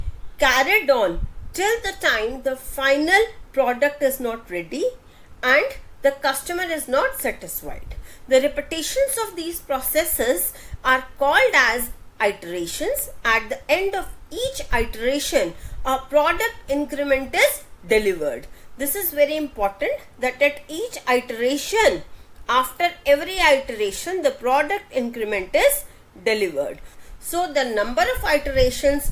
carried on till the time the final product is not ready and the customer is not satisfied the repetitions of these processes are called as iterations. At the end of each iteration, a product increment is delivered. This is very important that at each iteration, after every iteration, the product increment is delivered. So the number of iterations